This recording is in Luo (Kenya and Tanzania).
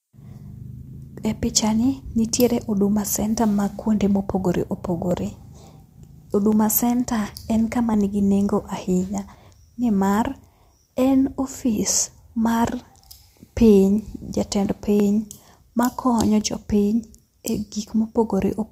E picha ni, nitiere Huduma Centre ma kunde mopogore opogore. Huduma Centre en kama nigi nengo ahinya, nimar en ofis mar piny jatend piny ma konyo jopiny e gik mopogore